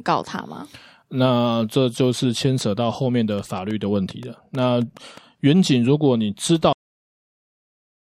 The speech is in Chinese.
告他吗？那这就是牵扯到后面的法律的问题了。那远景，如果你知道